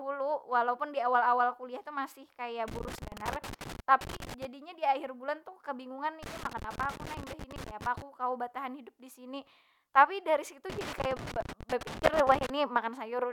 Dahulu walaupun di awal- awal kuliah tu masih kaya buros banar tapi jadinya di akhir bulan tu kabingungan, ini makan apa aku nah imbah ini? Kaya apa aku kawa batahan hidup di sini? Tapi dari situ jadi kaya ba- bapikir wahini makan sayur